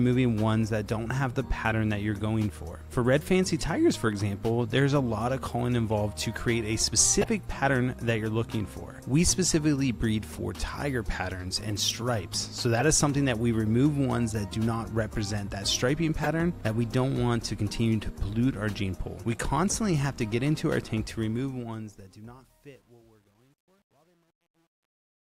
removing ones that don't have the pattern that you're going for. For red fancy tigers for example, there's a lot of culling involved to create a specific pattern that you're looking for. We specifically breed for tiger patterns and stripes, so that is is something that we remove ones that do not represent that striping pattern that we don't want to continue to pollute our gene pool. We constantly have to get into our tank to remove ones that do not fit what we're going for. While they might be beautiful shrimp,